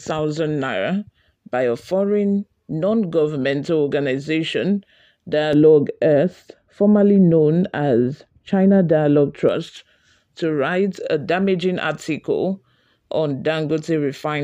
naira by a foreign non-governmental organization, Dialogue Earth, formerly known as China Dialogue Trust, to write a damaging article on Dangote